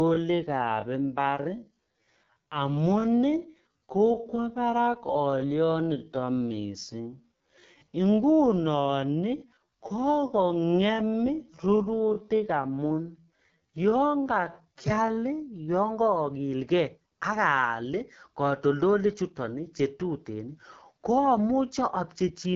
katoldolikab mbari amuni kokwo barak olionito mising ngunoni kokongem rurutik amuni yookakial yoon kookilkee akakaal katoldolichutoni chetuteni koamuche apchechinot